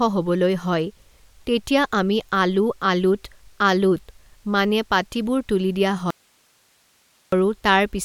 হ'বলৈ হয় তেতিয়া আমি আলু আলুত আলুত মানে পাতিবোৰ তুলি দিয়া হয় কৰোঁ তাৰ